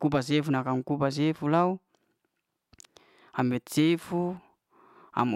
am'kuba si'efu na kam kuba siefu lauo, ame cifu